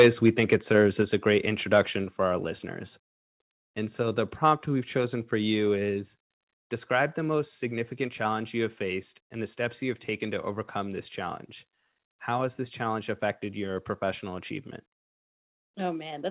we think it serves as a great introduction for our listeners. And so, the prompt we've chosen for you is describe the most significant challenge you have faced and the steps you have taken to overcome this challenge. How has this challenge affected your professional achievement? Oh man, that's